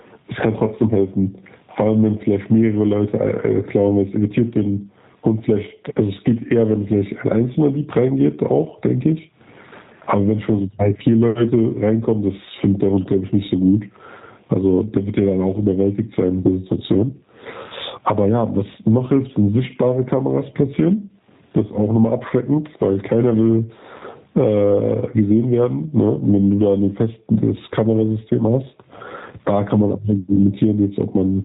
Es kann trotzdem helfen. Vor allem, wenn vielleicht mehrere Leute äh, klauen, weil es irritiert den Hund vielleicht. Also es geht eher, wenn vielleicht ein einzelner Dieb reingeht, auch, denke ich. Aber wenn schon so drei, vier Leute reinkommen, das findet der Hund, glaube ich, nicht so gut. Also der wird ja dann auch überwältigt sein mit der Situation. Aber ja, was noch hilft, sind sichtbare Kameras platzieren. Das ist auch nochmal abschreckend, weil keiner will äh, gesehen werden. Ne? Und wenn du da ein festes Kamerasystem hast, da kann man auch argumentieren, jetzt, ob man